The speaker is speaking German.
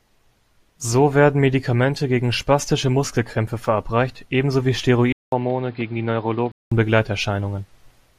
So werden Medikamente gegen spastische Muskelkrämpfe verabreicht, ebenso wie Steroidhormone gegen die neurologischen Begleiterscheinungen.